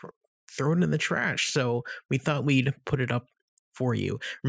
throw it in the trash. So, we thought we'd put it up for you.